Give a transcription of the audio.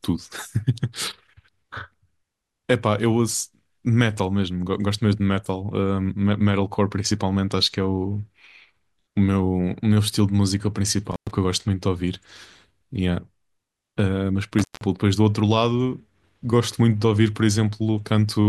tudo. Epá, eu ouço metal mesmo. go- Gosto mesmo de metal. hum, me- metalcore principalmente, acho que é o, o meu, o meu estilo de música principal, que eu gosto muito de ouvir. Ah, mas, por exemplo, depois do outro lado, gosto muito de ouvir, por exemplo, o canto